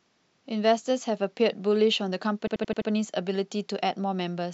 investors have appeared bullish on the company's ability to add more members